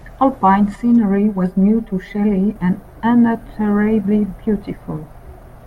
Alpine scenery was new to Shelley and unutterably beautiful.